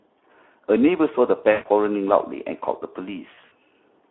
a neighbour saw the pair quarrelling loudly and called the police